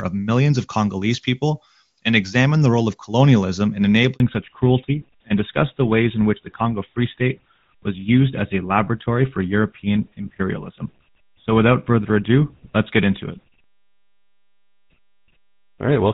of millions of Congolese people, and examine the role of colonialism in enabling such cruelty and discuss the ways in which the Congo Free State was used as a laboratory for European imperialism. So, without further ado, let's get into it. All right, welcome